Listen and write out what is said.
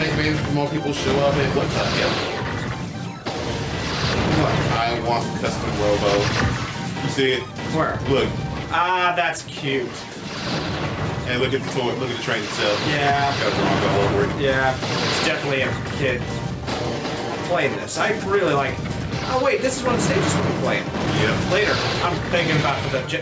Maybe, maybe more people show up. and what's up? Yep. Look, I want custom robo. You see it? Where? Look. Ah, that's cute. Hey, look at the toy. Look at the train itself. Yeah. Got Bronco over it. Yeah. It's definitely a kid playing this. I really like. Oh wait, this is one of the stages we'll be playing. Yeah. Later, I'm thinking about for the.